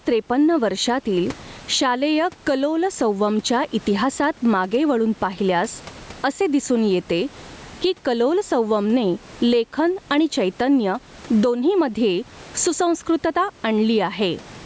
त्रेपन्न वर्षातील शालेय कलोलसंवमच्या इतिहासात मागे वळून पाहिल्यास असे दिसून येते की कलोलसंवमने लेखन आणि चैतन्य दोन्हीमध्ये सुसंस्कृतता आणली आहे.